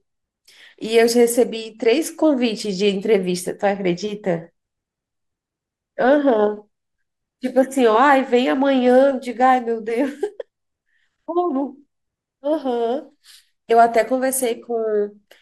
E eu já recebi três convites de entrevista, tu acredita? Aham. Tipo assim, ó, ai, vem amanhã, Eu digo, ai, meu Deus, como? Aham. Eu até conversei com,